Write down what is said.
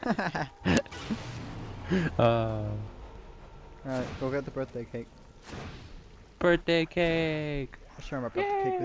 uh... Alright, go get the birthday cake. Birthday cake! I'll share my birthday Yay! cake with